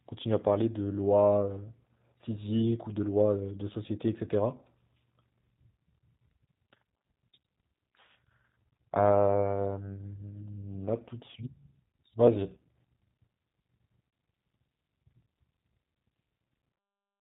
On continue à parler de lois euh, physiques ou de lois euh, de société, etc. Euh, là, tout de suite. Vas-y.